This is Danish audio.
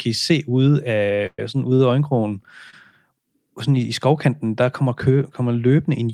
kan I se ude af, sådan ude af øjenkrogen, sådan i, i skovkanten, der kommer, kø, kommer løbende en